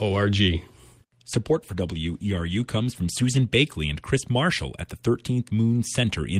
Support for WERU comes from Susan Bakley and Chris Marshall at the 13th Moon Center in